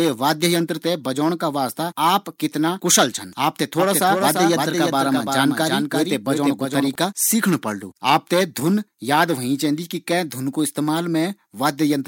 वाद्ययंत्र बजोंण मा आप कितना कुशल छन। आप थें थोड़ा वी वाद्ययंत्र का बारम जानकारी और विथे बजोंण कू तरीका सीखण पड़लू। आप थें धुन याद होंयी चैन्दी कि कै धुन कू इस्तेमाल मैं वाद्ययंत्र